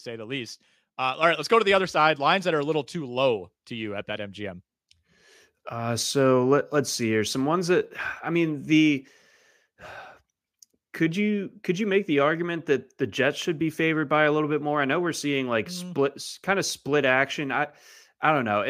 say the least. Uh, all right, let's go to the other side. Lines that are a little too low to you at BetMGM. Uh, so let, let's see here. Some ones that, I mean, the, could you could you make the argument that the Jets should be favored by a little bit more? I know we're seeing like mm-hmm. split kind of split action. I I don't know.